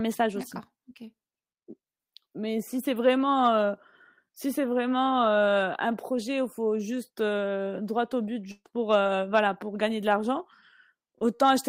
message aussi. Mais si c'est vraiment euh, si c'est vraiment euh, un projet où faut juste droit au but juste pour voilà pour gagner de l'argent Autant acheter